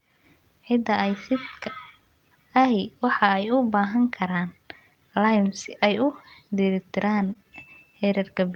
Ciida aysidhka ahi waxa ay u baahan karaan lime si ay u dheelitiraan heerarka